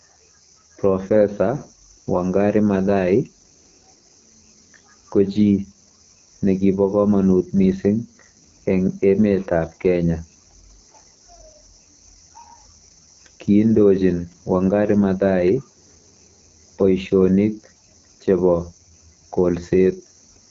Profesa Wangari Mathai ko chi nekibo komonut mising eng emetab kenya. Kiindochin Wangari Mathai boisionik chebo kolset